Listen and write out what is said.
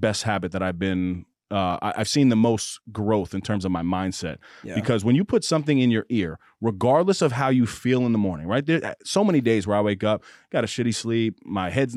best habit that I've been uh, I, have seen the most growth in terms of my mindset yeah. because when you put something in your ear, regardless of how you feel in the morning, right? There, uh, so many days where I wake up, got a shitty sleep, my head's